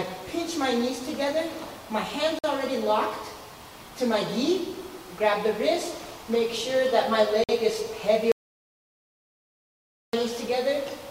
pinch my knees together, my hand's already locked, to my knee, grab the wrist, make sure that my leg is heavy knees together,